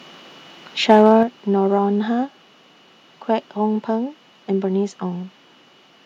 Cheryl Noronha Kwek Hong Png and Bernice Ong